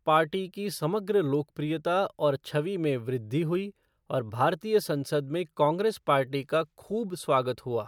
Party की समग्र लोकप्रियता और छवि में वृद्धि हुई और भारतीय संसद में कांग्रेस पार्टी का खूब स्वागत हुआ।